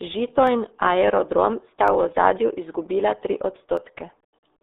Žito in Aerodrom sta v ozadju izgubila tri odstotke.